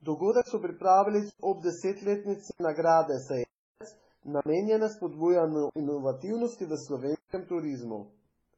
Dogodek so pripravili ob desetletnici nagrade sejalec, namenjene spodbujanju inovativnosti v slovenskem turizmu.